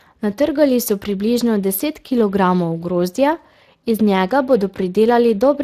Natrgali so približno deset kilogramov grozdja, iz njega bodo pridelali dobrih